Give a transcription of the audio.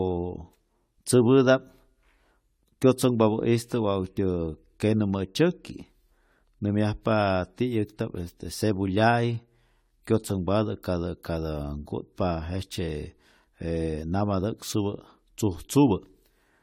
ooo tzäpäta'p kyotzonhpapä'iste wakutyä kenu mä'tzyäki', nämyajpa ti'yäkta'p este cepulya'i kyotzonhpatä katä katä nku'tpa jejtzye je namatäksupä tzujtzupä,